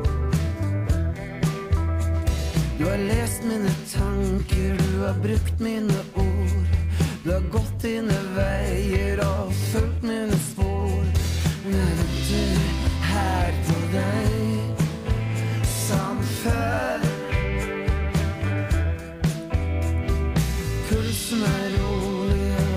har lest mine tanker, du har brukt mine ord. Du har gått dine veier og fulgt mine spor. Men du her på deg som før. Pulsen er rolig, og